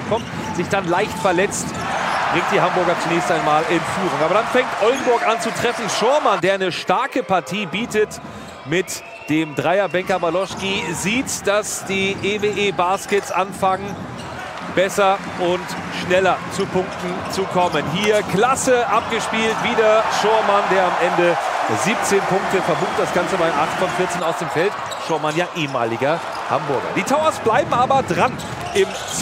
kommt, sich dann leicht verletzt bringt die Hamburger zunächst einmal in Führung. Aber dann fängt Oldenburg an zu treffen. Schormann, der eine starke Partie bietet mit dem Dreier Benka Maloschki, sieht, dass die EWE e Baskets anfangen, besser und schneller zu Punkten zu kommen. Hier klasse abgespielt, wieder Schormann, der am Ende 17 Punkte, verbucht das Ganze bei 8 von 14 aus dem Feld. Schaumann ja ehemaliger Hamburger. Die Towers bleiben aber dran im